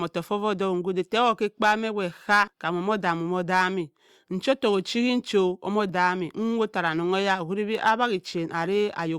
ottouk koffo odok-em ko da tawott ekpebua ma awo-akka kam omo-dok-m odam-e echo ttohk ochi-chi ki chi-o omo damm-odam e nwott ttara annong ke e a wighi ean ara